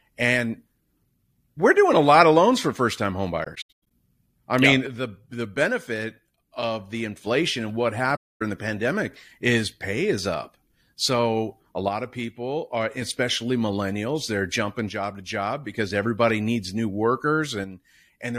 And we're doing a lot of loans for first time homebuyers. I mean, the the benefit of the inflation and what happened during the pandemic is pay is up. So a lot of people are especially millennials they're jumping job to job because everybody needs new workers and and